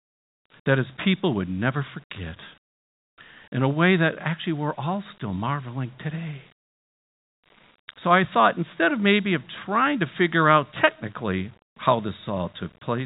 that his people would never forget. In a way that actually we're all still marveling today. So I thought instead of maybe of trying to figure out technically how this all took place,